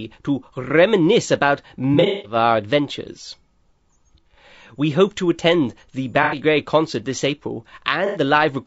to reminisce about many of our adventures. We hope to attend the Barry Gray concert this April and the live